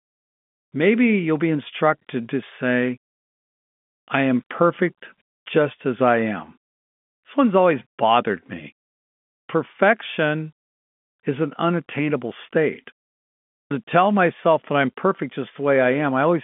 maybe you'll be instructed to say, I am perfect just as I am. This one's always bothered me. Perfection is an unattainable state. To tell myself that I'm perfect just the way I am, I always